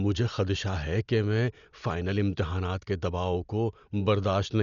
مجھے خدشہ ہے کہ میں فائنل امتحانات کے دباؤ کو برداشت